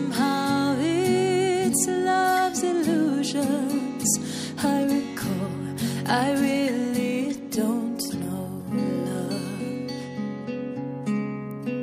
somehow it's love's illusions I recall. I really.